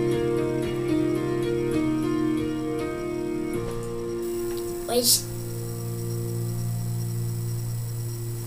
Wait.